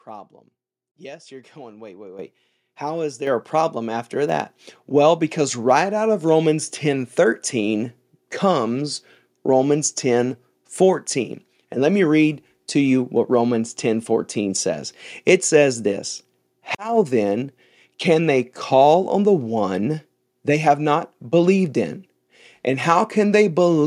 problem. Yes, you're going, wait, wait, wait. How is there a problem after that? Well, because right out of Romans 10 13 comes Romans 10 14. And let me read to you what Romans 10 14 says. It says this How then can they call on the one they have not believed in? And how can they believe